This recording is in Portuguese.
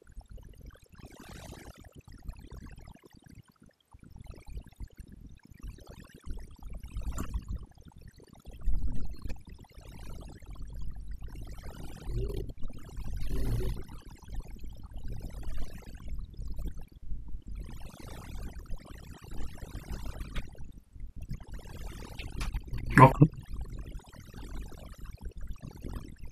Ok.